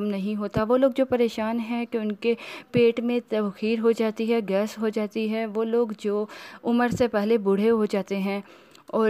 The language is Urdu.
نہیں ہوتا وہ لوگ جو پریشان ہیں کہ ان کے پیٹ میں توخیر ہو جاتی ہے گیس ہو جاتی ہے وہ لوگ جو عمر سے پہلے بوڑھے ہو جاتے ہیں اور